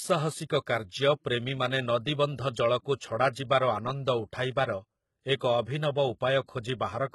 ଦୁଃସାହସିକ କାର୍ଯ୍ୟ ପ୍ରେମୀମାନେ ନଦୀବନ୍ଧ ଜଳକୁ ଛଡ଼ା ଯିବାର ଆନନ୍ଦ ଉଠାଇବାର ଏକ ଅଭିନବ ଉପାୟ ଖୋଜି ବାହାର